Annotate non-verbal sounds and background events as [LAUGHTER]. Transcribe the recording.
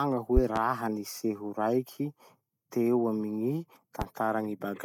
hoe raha-niseho raiky teo amy gny tantaran'i [NOISE]